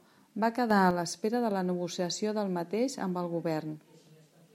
va quedar a l'espera de la negociació del mateix amb el govern.